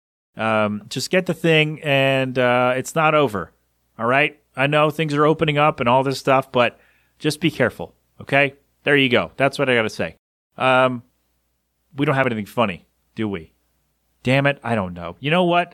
Um, just get the thing, and uh, it's not over. All right. I know things are opening up and all this stuff, but just be careful. Okay. There you go. That's what I got to say. Um, we don't have anything funny, do we? Damn it. I don't know. You know what?